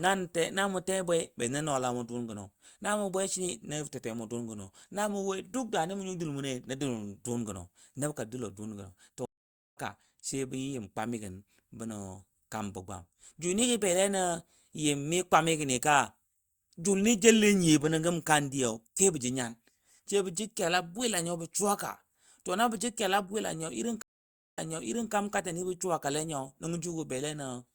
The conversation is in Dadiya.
namu te bwel be nə nwalamo doon gəno, nə mu bewe sini nə tetemu doon gəno na mo woi daani munyəm duL muni nə duLmo duLo monə doon gəno, nəbka duLo doon gəro bə yɨ yɨm kwamɨgəm bəne- kambə gwa. Junɨ gə be Le Yɨm mɨ kwamɨ gəni ka? Julni belleni yo bənə gəm kaandi yo, kebə bə n byan, bə jəg keLa bwilanyo bə suwaka, na bə jəg kela bwiLan nyo kaam kaɨɨnɨ bə suwa kaLenyiyo nəngə Ju gə bele nə